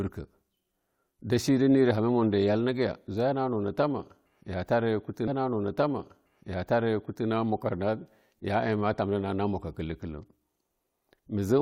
da shinere hama muna da na jwala kam barka da shimere hama muna da na jwala kam barka da shimere hama muna da yalnege ya yatare kuta na muka ya yareh ma tamdare na muka kam kelau-kelau.